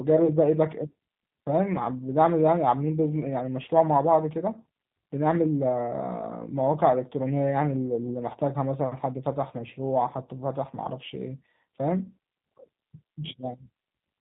وجاب الباقي باك اب فاهم عم- بنعمل يعني عاملين بزن... يعني مشروع مع بعض كده بنعمل آه، مواقع الكترونيه يعني اللي اللي محتاجها مثلا حد فتح مشروع حد فتح معرفش ايه فاهم مش يعني